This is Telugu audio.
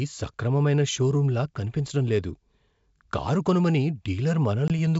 సక్రమమైన షోరూమ్లా కనిపించడం లేదు. కారు కొనమని డీలర్ మనల్ని